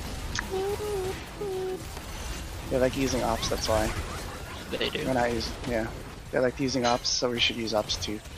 They like using ops, that's why. They do. We're not using, yeah. They like using ops, so we should use ops too.